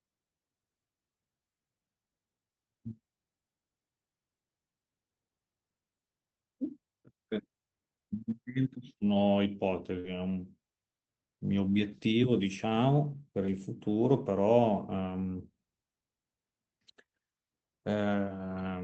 Sono ipotesi, è un mio obiettivo, diciamo, per il futuro, però ehm, Ehm,